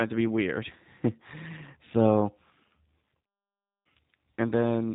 it to be weird. so, and then